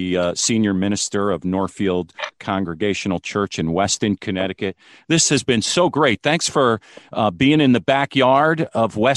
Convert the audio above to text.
uh, senior minister of Norfield Congregational Church in Weston, Connecticut. This has been so great. Thanks for uh, being in the backyard of